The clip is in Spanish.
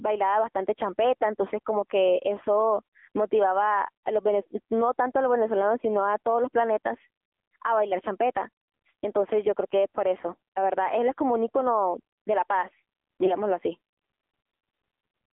bailaba bastante champeta, entonces como que eso motivaba a los venez- no tanto a los venezolanos, sino a todos los planetas a bailar champeta. Entonces yo creo que es por eso, la verdad. Él es como un ícono de la paz, digámoslo así.